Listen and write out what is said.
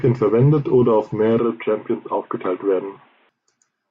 verwendet oder auf mehrere Champions aufgeteilt werden.